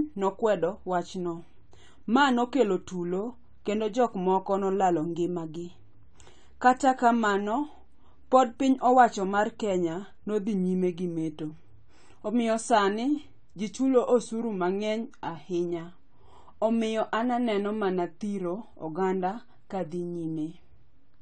nokwedo wachno. Ma nokelo tulo kendo jokmoko nolalo ngimagi. Kata kamano, pod piny owacho mar Kenya nodhi nyime gi meto. Omiyo sani ji chulo osuru mang'eny ahinya. Omiyo an aneno mana thiro oganda ka dhi nyime.